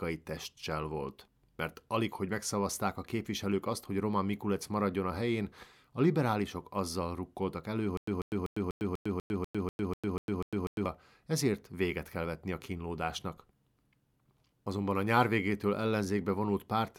testcsel volt. Mert alig, hogy megszavazták a képviselők azt, hogy Roman Mikulec maradjon a helyén, a liberálisok azzal rukkoltak elő, hogy ezért véget kell vetni a kínlódásnak. Azonban a nyár végétől ellenzékbe vonult párt